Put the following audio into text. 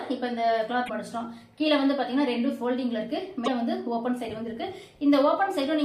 இப்போ இந்த கிளாத்தை முடிச்சிட்டோம் கீழே வந்து பார்த்தீங்கன்னா ரெண்டு ஃபோல்டிங் இருக்கு வந்து ஓப்பன் சைடு வந்து இருக்கு இந்த ஓப்பன் சைடும்